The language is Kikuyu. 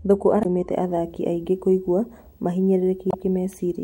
Thuku nĩũtũmĩte athaki aingĩ kwĩigua "mahinyĩrĩrĩkĩte kĩmeciria